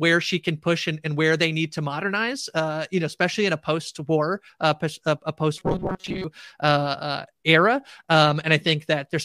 where she can push and, and where they need to modernize uh, you know especially in a post-war uh, a post world war ii uh, uh, era um, and i think that there's